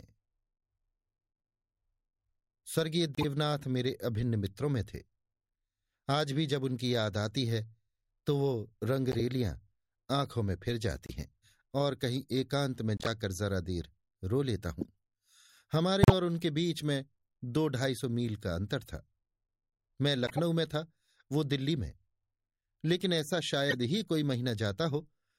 स्वर्गीय देवनाथ मेरे अभिन्न मित्रों में थे आज भी जब उनकी याद आती है तो वो रंगरेलियां आंखों में फिर जाती हैं और कहीं एकांत में जाकर जरा देर रो लेता हूं हमारे और उनके बीच में दो ढाई सौ मील का अंतर था मैं लखनऊ में था वो दिल्ली में लेकिन ऐसा शायद ही कोई महीना जाता हो